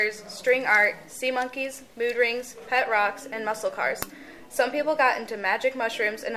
string art, sea monkeys, mood rings, pet rocks, and muscle cars. Some people got into magic mushrooms and